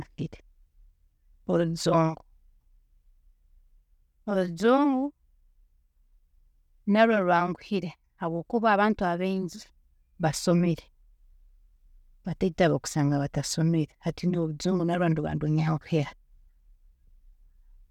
rwanguhire. Orujungu, orujungu narwe rwanguhire habwokuba abantu abaingi basomere, batoito abu okusanga batasomere hati nyowe orujungu narwe niruba nirunyanguhira.